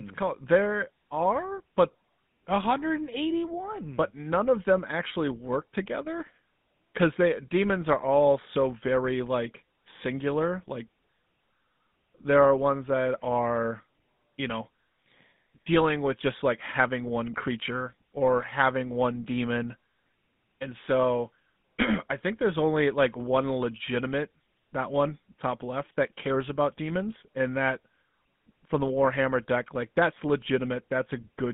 It's called there are, but 181. But none of them actually work together cuz they demons are all so very like singular, like there are ones that are, you know, dealing with just like having one creature or having one demon. And so I think there's only like one legitimate that one top left that cares about demons and that from the Warhammer deck, like that's legitimate. That's a good